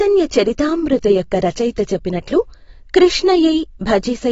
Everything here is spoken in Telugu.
చరితామృత యొక్క రచయిత చెప్పినట్లు కృష్ణ యేయ్ భజె